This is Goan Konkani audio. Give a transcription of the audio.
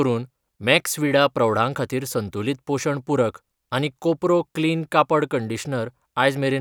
करून मैक्सविडा प्रौढां खातीर संतुलित पोशण पूरक आनी कोपरो क्लीन कापड कंडीशनर आयज मेरेन